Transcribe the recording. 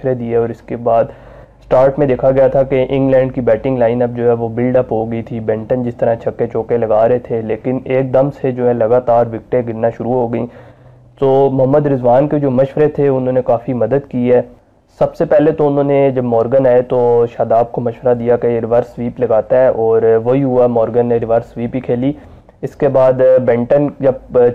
दिए और इसके बाद स्टार्ट में देखा गया था कि इंग्लैंड की बैटिंग लाइनअप जो है वो बिल्डअप हो गई थी बेंटन जिस तरह छक्के चौके लगा रहे थे लेकिन एकदम से जो है लगातार विकटें गिरना शुरू हो गई तो मोहम्मद रिजवान के जो मशवरे थे उन्होंने काफ़ी मदद की है सबसे पहले तो उन्होंने जब मॉर्गन आए तो शादाब को मशवरा दिया कि रिवर्स स्वीप लगाता है और वही हुआ मॉर्गन ने रिवर्स स्वीप ही खेली इसके बाद बेंटन जब